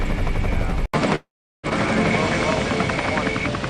The